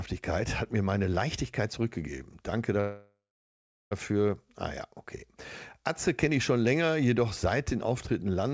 Ernsthaftigkeit hat mir meine Leichtigkeit zurückgegeben. Danke dafür. Ah ja, okay. Atze kenne ich schon länger, jedoch seit den Auftritten Lanz